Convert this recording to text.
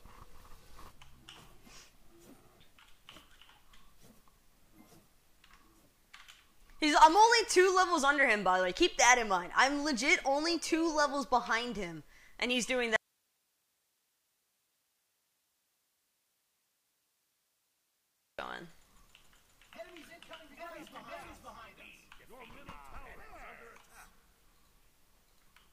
I'm only two levels under him, by the way. Keep that in mind. I'm legit only two levels behind him, and he's doing that going.